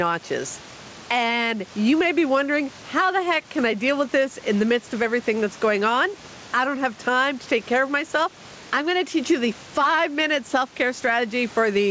notches. And you may be wondering, how the heck can I deal with this in the midst of everything that's going on? I don't have time to take care of myself. I'm going to teach you the five minute self care strategy for the